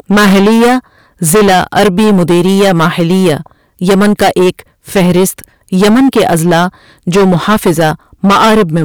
ماہلیہ ضلع عربی مديرية ماهلية یمن کا ایک فہرست یمن کے اضلاع جو محافظہ مآرب میں